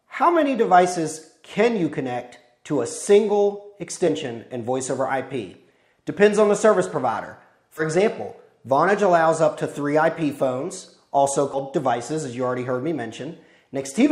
how many devices can you connect to a single extension in voice over IP? Depends on the service provider. For example, Vonage allows up to three IP phones, also called devices, as you already heard me mention. Nextiva